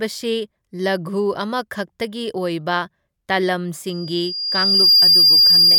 ꯍꯥꯢꯕꯁꯤ ꯂꯘꯨ ꯑꯃ ꯈꯛꯇꯒꯤ ꯑꯣꯏꯕ ꯇꯥꯂꯝꯁꯤꯡꯒꯤ ꯀꯥꯡꯂꯨꯞ ꯑꯗꯨꯕꯨ ꯈꯪꯅꯩ꯫